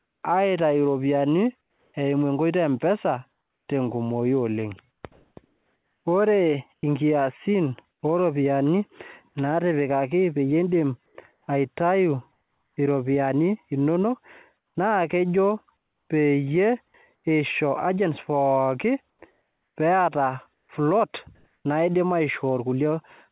aitayu iropiyiani eimu enkoitoi e mpesa tenkumoi oleng. Ore inkiasin ooropiyiani naatipikaki peyie iindim aitayu iropiyiani inonok na kejo peyie isho agents pookin peata float naidim aishoi kulie